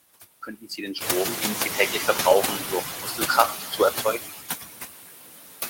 Könnten Sie den Strom, den Sie täglich verbrauchen, durch Muskelkraft zu erzeugen?